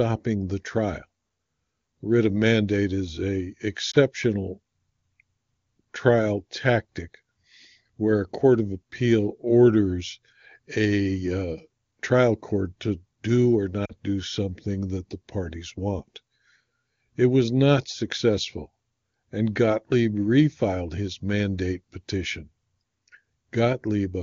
stopping the trial. A writ of mandate is a exceptional trial tactic where a court of appeal orders a uh, trial court to do or not do something that the parties want. It was not successful, and Gottlieb refiled his mandate petition. Gottlieb, a